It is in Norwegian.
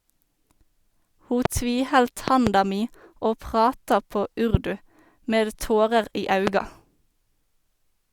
Ho tviheldt handa mi og prata på urdu, med tårer i auga.